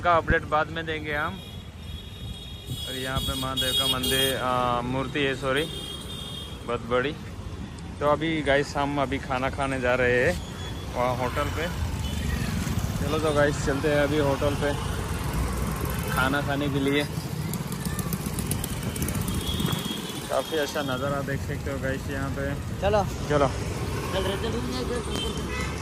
का अपडेट बाद में देंगे हम और यहाँ पे महादेव का मंदिर मूर्ति है सॉरी बहुत बड़ी तो अभी गाइस हम अभी खाना खाने जा रहे हैं वहाँ होटल पे चलो तो गाइस चलते हैं अभी होटल पे खाना खाने के लिए काफ़ी अच्छा नज़ारा देख सकते हो गाइस यहाँ पे चलो चलो